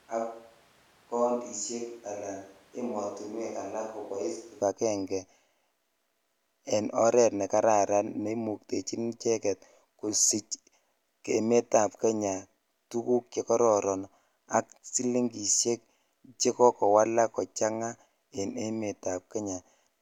ak countisiek alan emotinwek alak kobois kipakenge alan en oret nekararan neimuktechin icheket kosich emetab Kenya tukuk chekororon ak silingisiek chekoko walak kochang'aa en emetab Kenya,